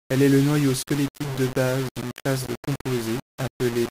Elle est le noyau squelettique de base d'une classe de composés appelés